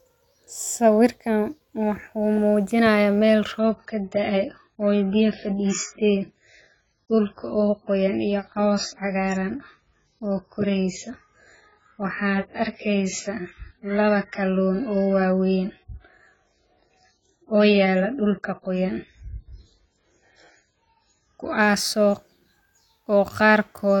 Sawirkan wuxuu mujinayaa meel roob kadaay, o biyaa fadisteen, dulka o qooyan iyo coos cagaran koreysaa, waxaa aad arkeysaa lawa kaluun o wawen o yala dulka qoyan, kuwaas o qarko